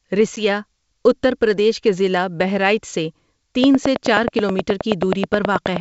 رِسیا اتر پردیش کے ضلع بہرائچ سےتین سے چار کلومیٹر کی دوری پر واقع